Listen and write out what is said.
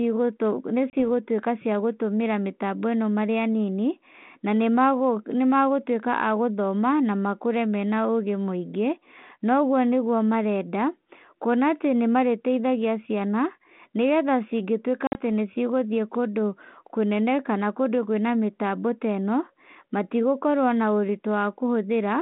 cigũtuĩka ciagũtũmĩra mĩtambo ĩno marĩ anini na nĩ magũtuĩka a gũthoma na makũre mena ũgĩ mũingĩ. Na ũguo nĩguo marenda. Kuona atĩ nĩ marĩteithagia ciana nĩgetha cingĩtuĩka atĩ nĩ cigũthiĩ kũndũ kũnene kana kũndũ kwĩna mĩtambo ta ĩno, matigũkorwo na ũritũ wa kũhũthĩra